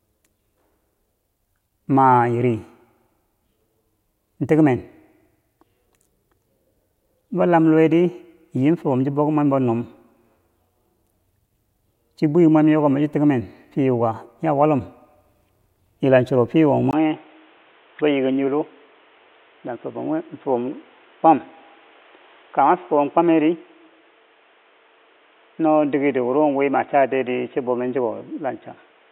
ki ma yiri tikmen man lam lohwedi yi fubom chi bomen ki mwembo nnom, chi bwi mwem yukambo chi tikmen fiye yuuka ya walum yila cheru fiye yuka mwenghe bou yiken nyilo, kwam ka nmi fubom kwameri no dikero wuro wi ma chaa tiyedi chi bou men chiko dila cham